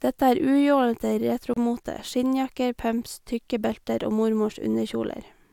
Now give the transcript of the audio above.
Dette er ujålete retromote, skinnjakker, pumps, tykke belter og mormors underkjoler.